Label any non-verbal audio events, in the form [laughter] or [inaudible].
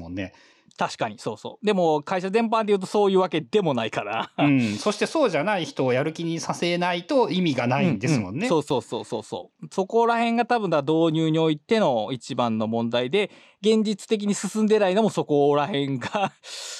もんね。確かに、そうそう。でも、会社全般で言うとそういうわけでもないから。うん。そしてそうじゃない人をやる気にさせないと意味がないんですもんね。うんうん、そうそうそうそうそう。そこら辺が多分だ、導入においての一番の問題で、現実的に進んでないのもそこら辺が [laughs]